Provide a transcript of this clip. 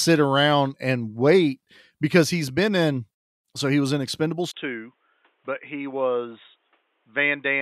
sit around and wait because he's been in. So he was in Expendables 2, but he was Van